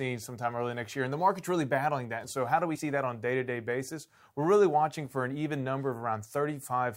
sometime early next year, and the market's really battling that. so how do we see that on day to day basis? We're really watching for an even number of around 3,500